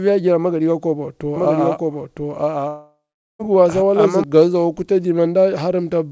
afiya gir amma yaɗi kla kwaba wa aa, ngi wasa wala gazi akwa kutaɗi nɗa harimta